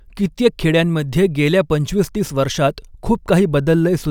कित्येक खॆड्यांमध्ये गेल्या पंचवीस तीस वर्षात खुप काही बदललंयसुद्धा.